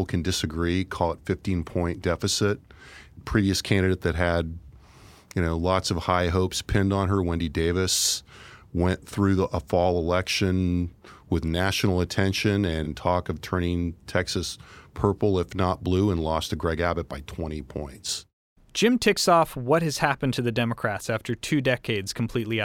can disagree, call it 15 point deficit. Previous candidate that had, you know, lots of high hopes pinned on her, Wendy Davis, went through the, a fall election with national attention and talk of turning Texas purple, if not blue, and lost to Greg Abbott by 20 points. Jim ticks off what has happened to the Democrats after two decades completely